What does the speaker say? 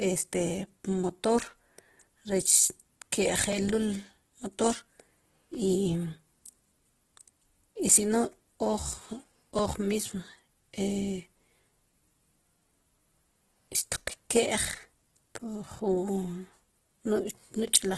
este motor rech qkejelul motor i si no oj mismo xtkej po jun nuch laj